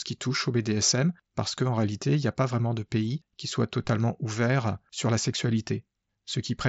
ce qui touche au BDSM, parce qu'en réalité il n'y a pas vraiment de pays qui soit totalement ouvert sur la sexualité. Ceux qui